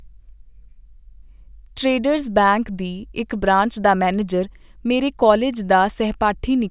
traders bank ਦੀ ਇਕ branch ਦਾ ਮੈਨੇਜਰ ਮੇਰਾ ਕਾਲਿਜ ਦਾ ਸਹਿਪਾਠੀ